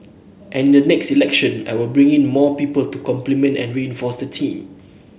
and in the next election I will be bringing in more people to complement and reinforce that team